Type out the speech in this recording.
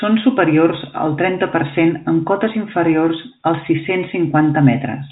són superiors al trenta per cent en cotes inferiors als sis-cents cinquanta metres.